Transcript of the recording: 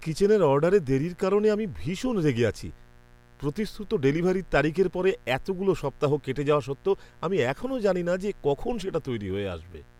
কিচেনের অর্ডারে দেরির কারণে আমি ভীষণ রেগে আছি! প্রতিশ্রুত ডেলিভারি তারিখের পরে এতগুলো সপ্তাহ কেটে যাওয়া সত্ত্বেও আমি এখনও জানি না যে কখন সেটা তৈরি হয়ে আসবে।